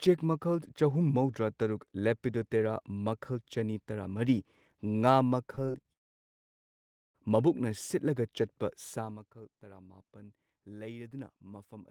ꯎꯆꯦꯛ ꯃꯈꯜ ꯆꯍꯨꯝ ꯃꯧꯗ꯭ꯔꯥ ꯇꯔꯨꯛ, ꯂꯦꯄꯤꯗꯣꯞꯇꯦꯔꯥ ꯃꯈꯜ ꯆꯅꯤ ꯇꯔꯥꯃꯔꯤ, ꯉꯥ ꯃꯈꯜ ꯃꯕꯨꯛꯅ ꯁꯤꯠꯂꯒ ꯆꯠꯄ ꯁꯥ ꯃꯈꯜ ꯇꯔꯥꯃꯥꯄꯟ ꯂꯩꯔꯗꯨꯅ ꯃꯐꯝ